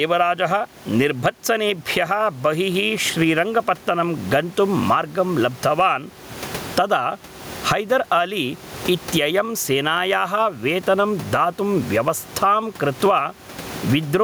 देवराजः निर्भत्सनेभ्यः बहिः श्रीरङ्गपत्तनं गन्तुं मार्गं लब्धवान्, तदा हैदर् अली इत्ययं सेनायाः वेतनं दातुं व्यवस्थां कृत्वा